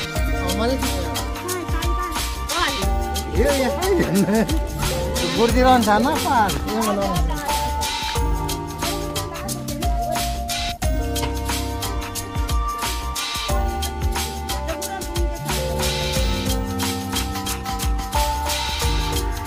चले गुरजीरान था ना पार